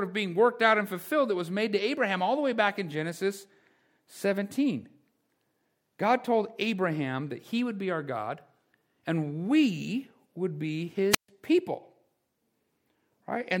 of being worked out and fulfilled that was made to Abraham all the way back in Genesis 17. God told Abraham that he would be our God, and we would be his people. Right? And